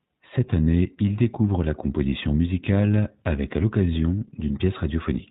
Cette année, il découvre la composition musicale avec à l'occasion d'une pièce radiophonique.